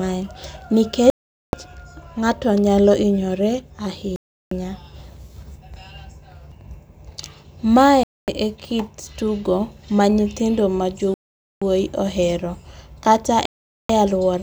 nikech ng'ato nyalo hinyore ahinya. Mae e kit tugo ma nyithindo majowuoyi ohero, kata e alwora